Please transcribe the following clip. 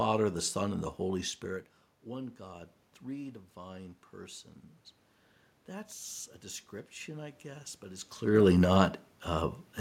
Father, the Son, and the Holy Spirit, one God, three divine persons. That's a description, I guess, but it's clearly not uh,